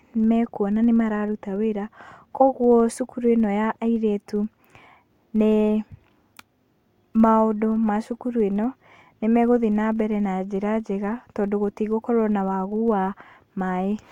marĩ kuo na nĩ mararuta wĩra, kwoguo cukuri ĩno ya airĩtu nĩ, maũndũ ma cukuru ĩno nĩ megũthiĩ na njĩra njega, tondũ matigũkorwo na thĩna wa maĩ,